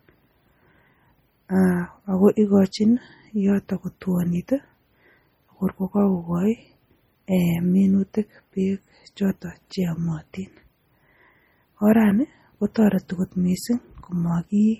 ako ikochin yoton kotuonit kor kokakokoi minutik beek choto che yomotin orani kotoreti kot missing